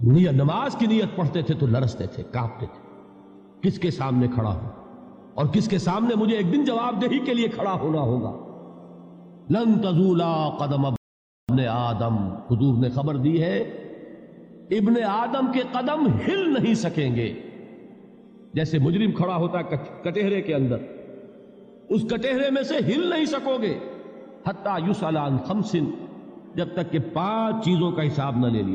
नीयत नमाज की नीयत पढ़ते थे तो लरसते थे कांपते थे किसके सामने खड़ा हो और किसके सामने मुझे एक दिन जवाबदेही के लिए खड़ा होना होगा लन तजूला कदम अबने आदम हजूर ने खबर दी है इब्ने आदम के कदम हिल नहीं सकेंगे जैसे मुजरिम खड़ा होता है कटेहरे के अंदर उस कटेहरे में से हिल नहीं सकोगे हत्ता युसलान खमसिन जब तक कि पांच चीजों का हिसाब न ले लिया